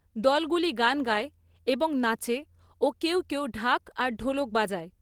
দলগুলি গান গায় এবং নাচে ও কেউ কেউ ঢাক আর ঢোলক বাজায়।